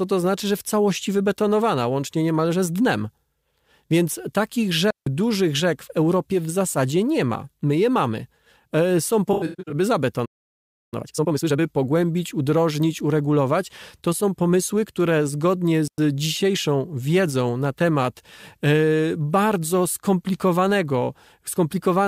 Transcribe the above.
to znaczy, że w całości wybetonowana, łącznie niemalże z dnem. Więc takich rzek, dużych rzek w Europie w zasadzie nie ma. My je mamy. E, są pomysły, żeby zabetonować, są pomysły, żeby pogłębić, udrożnić, uregulować. To są pomysły, które zgodnie z dzisiejszą wiedzą na temat e, bardzo skomplikowanego, skomplikowanej